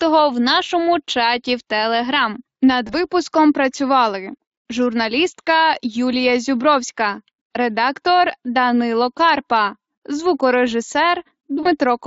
в нашому чаті в Телеграм. Над випуском працювали журналістка Юлія Зюбровська, редактор Данило Карпа звукорежисер Дмитро